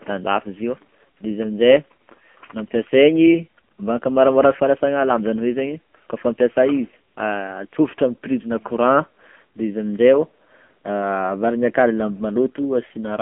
tandafy izy Io de izy amize ampesegny mba am-pamôramôra fanasana lamba zany hoe zegny ko fa ampiasa izy atsofotro amin'ny prise na courant de izy amize o, avarigna aka lamba maloto asina